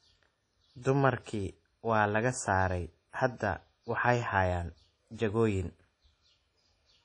Dumarkii waa laga saaray. Hadda waxay hayaan jagooyin.